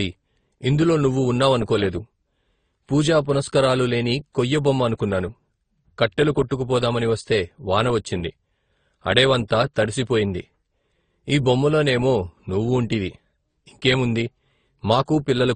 ఇందులో నువ్వు ఉన్నావనుకోలేదు. పూజా పునస్కారాలు లేని కొయ్యబొమ్మ అనుకున్నాను. కట్టేలు కొట్టుకు పోదామని వస్తే వాన వచ్చింది. అడేవంతా తడిసిపోయింది. ఈ బొమ్మలోనేమో నువూంటివి! ఇంకేముంది? మాకూ పిల్లలకూ